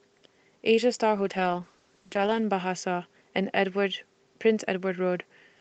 Asia STAR Hotel Jalan Bahasa and Edward Prince Edward Road